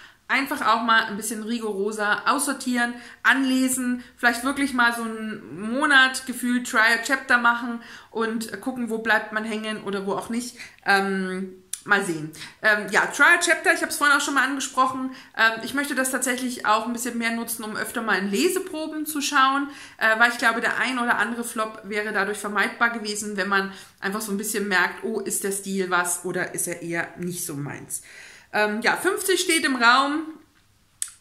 einfach auch mal ein bisschen rigoroser aussortieren, anlesen, vielleicht wirklich mal so einen Monat Gefühl Trial Chapter machen und äh, gucken, wo bleibt man hängen oder wo auch nicht. Ähm, mal sehen. Ähm, ja, Trial Chapter, ich habe es vorhin auch schon mal angesprochen. Ähm, ich möchte das tatsächlich auch ein bisschen mehr nutzen, um öfter mal in Leseproben zu schauen, äh, weil ich glaube, der ein oder andere Flop wäre dadurch vermeidbar gewesen, wenn man einfach so ein bisschen merkt, oh, ist der Stil was oder ist er eher nicht so meins. Ähm, ja, 50 steht im Raum.